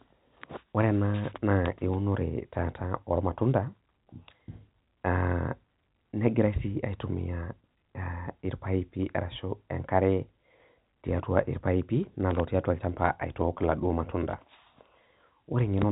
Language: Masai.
Ore enaa naa eunore ormatunda aa negirai si aitumia enkare tiatua irpaipi tiatua olchamba aitook laduo matunda ore engeno